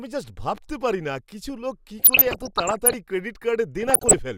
আমি জাস্ট ভাবতে পারি না কিছু লোক কী করে এতো তাড়াতাড়ি ক্রেডিট কার্ডে দেনা করে ফেলে!